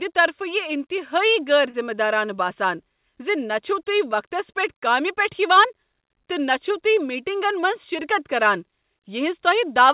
طرفہٕ یِہ انتہٲیی غٲر ذِمہ دارانہٕ باسان زِ نہ چِھو تُہۍ وقتس پٮ۪ٹھ کامہ پیٹھ یِوان تہٕ نہ چھو تہۍ میٹنگن منٛز شرکت کران یہنز تۄہہ دعوت